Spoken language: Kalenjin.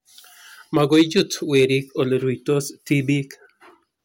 magoi chut werik ole ruitos tibiik